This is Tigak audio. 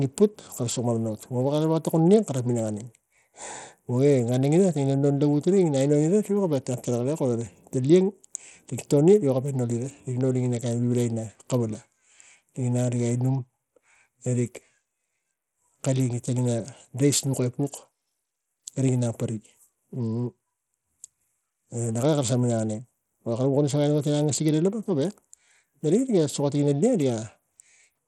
gi puk kara suk mamana ot e vo kara veko tokon lieng wo gan ina non lavu tari e iri riga veko noli ina kain marani ina kavala riga inang e riga inum e rik luga ina nuk reis ulepuk e riga inang peri e na kara sa minang auneng e wog kara vuk sakai tang ot ina tigana gavek nari rik suka tang ot e rik a